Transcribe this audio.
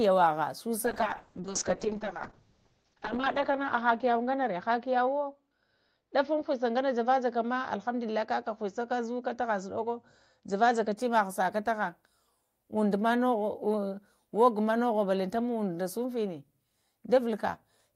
ləkeyawaləa susaka duzoka tənd tahang amma ɗakana haha kiyawo ganavə ha kiyawoho ɗafun kusa ŋgana java-jaka ma alhamdulillah ka ləusəka zəka ta'a su ɗoko, java-vajaka təɓnaha səka taha ondo maho, oga ina noho balantanama ondo da sunfini da vuluka,